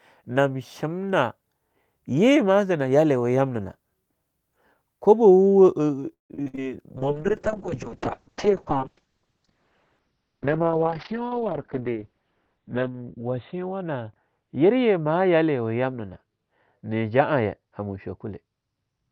nam shim na ye ma zee na yalewu yam nana, kwabawa mwamdirtha gwajuta, tee kwa... Na ma washiwa warke de nam washeinwa na yeriye ma yaliwa yam nana, ne ja'a ye hamu chukwule,